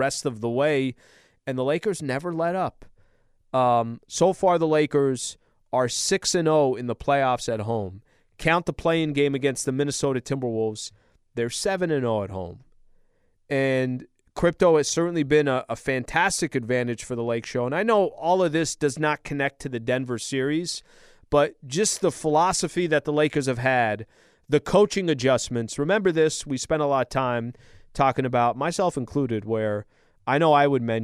rest of the way, and the Lakers never let up. Um, so far, the Lakers are 6 and 0 in the playoffs at home. Count the playing game against the Minnesota Timberwolves. They're 7 and 0 at home. And crypto has certainly been a, a, fantastic advantage for the Lake Show. And I know all of this does not connect to the Denver series, but just the philosophy that the Lakers have had, the coaching adjustments. Remember this, we spent a lot of time talking about, myself included, where I know I would